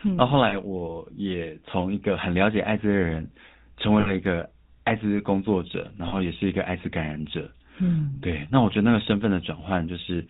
那后来我也从一个很了解艾滋的人。成为一个艾滋工作者，然后也是一个艾滋感染者。嗯，对。那我觉得那个身份的转换，就是